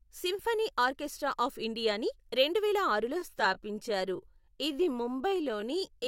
symphony orchestra of ఇండియాని రెండువేల ఆరులో స్థాపించారు, ఇది ముంబైలోని